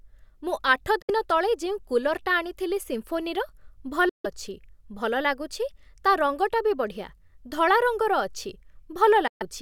ମୁଁ ଆଠଦିନ ତଳେ ଯେଉଁ କୁଲର୍‌‌‌ଟା ଆଣିଥିଲି ସିମ୍ଫୋନିର ଭଲ ଅଛି, ଭଲ ଲାଗୁଛି, ତା ରଙ୍ଗଟା ବି ବଢ଼ିଆ, ଧଳା ରଙ୍ଗର ଅଛି, ଭଲ ଲାଗୁଛି